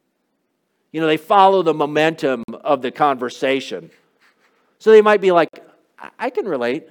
You know, they follow the momentum of the conversation. So they might be like, I, I can relate.